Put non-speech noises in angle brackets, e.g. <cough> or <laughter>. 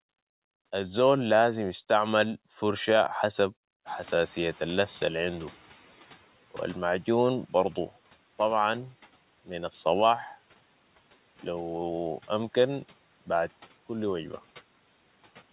الزول لازم يستعمل فرشة حسب حساسية اللسة العنود و المعجون برضو و طبعاً من الصباح لو <hesitation> امكن بعد كل وجبة